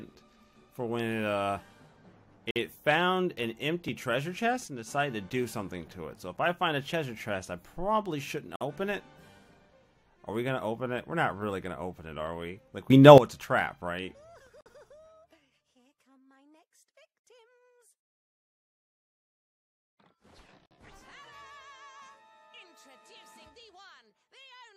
for when it, uh, it found an empty treasure chest and decided to do something to it. So if I find a treasure chest, I probably shouldn't open it. Are we going to open it? We're not really going to open it, are we? Like, we know it's a trap, right?